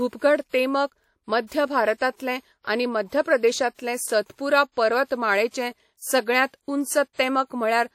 धुपगढ तेमक, मध्य भारतांतलें आनी मध्यप्रदेशांतलें सतपुरा पर्वतमाळेचें सगळ्यांत ऊंच तेमक म्हळ्यार